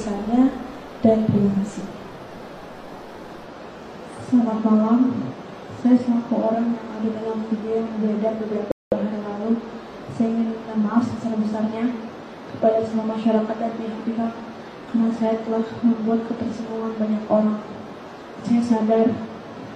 dan terima kasih. Selamat malam, saya selaku orang yang ada dalam video yang beredar beberapa hari lalu, saya ingin minta maaf sebesar-besarnya kepada semua masyarakat dan pihak-pihak karena saya telah membuat ketersinggungan banyak orang. Saya sadar